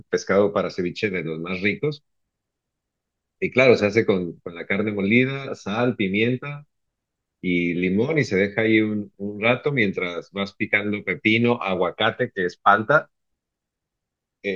pescado para ceviche de los más ricos Y claro, se hace con, con la carne molida, sal, pimienta y limón y se deja ahí un, un rato mientras vas picando pepino, aguacate, que es palta.